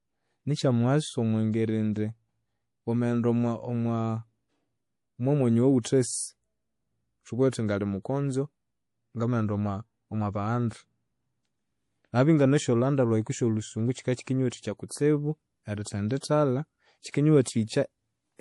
Nikyamughsu omwangeri indi wamaghenda omwa omwaa omomwanya owaghuthasi, thubughe thuthi ngali mukonzo ngamaghenda omwa omwabaghanda. Ngamabya inganasi olhughanda lhwayi kutse olhusungu kyikendinyiwathikya kutsibu erithendithalha, kyikinyiwathikya